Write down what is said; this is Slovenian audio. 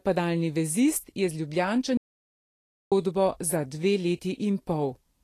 napadalni vezist je z Ljubljančani pogodbo za dve leti in pol.